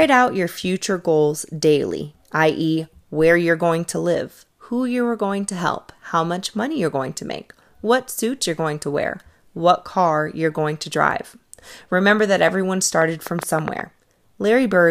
out your future goals daily, i.e., where you're going to live, who you're going to help, how much money you're going to make, what suit you're going to wear, what car you're going to drive. Remember that everyone started from somewhere. Larry Bird